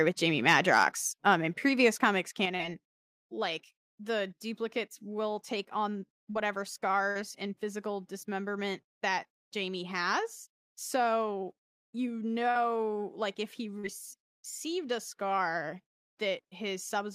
with Jamie Madrox, um, in previous comics canon, like the duplicates will take on whatever scars and physical dismemberment that Jamie has. So you know, like if he re- received a scar, that his subsequent